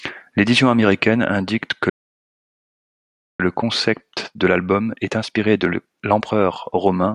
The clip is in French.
L'édition américaine indique que le concept de l'album est inspiré de l'empereur romain